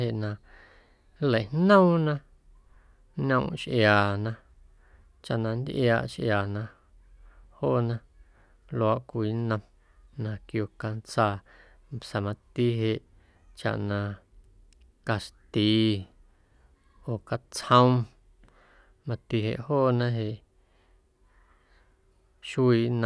na nleijnoomna ñoomꞌ xꞌiaana chaꞌ na nntꞌiaaꞌ xꞌiaana joona luaaꞌ cwii nnom na quio cantsaa sa̱a̱ mati jeꞌ chaꞌ na caxti oo catsjom mati jeꞌ joona jeꞌ xuiiꞌ nnom